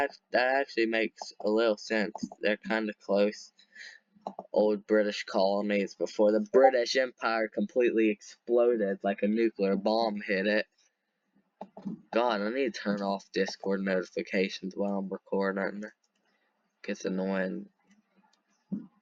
that actually makes a little sense. They're kind of close. Old British colonies before the British Empire completely exploded like a nuclear bomb hit it. God, I need to turn off Discord notifications while I'm recording. It gets annoying.